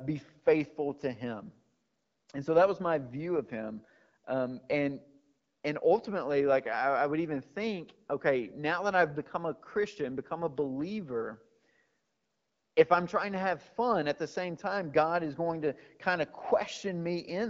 be faithful to him. And so that was my view of him. Um, and and ultimately, like I, I would even think, okay, now that I've become a Christian, become a believer, if I'm trying to have fun at the same time, God is going to kind of question me in